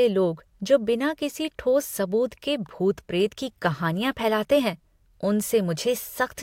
लोग जो बिना किसी ठोस सबूत के भूत प्रेत की कहानियाँ फैलाते हैं, उनसे मुझे सख्त